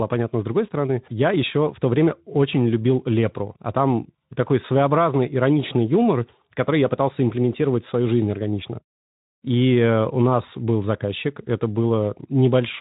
понятна с другой стороны, я еще в то время очень любил лепру. А там такой своеобразный ироничный юмор, который я пытался имплементировать в свою жизнь органично. И э, у нас был заказчик, это было небольшое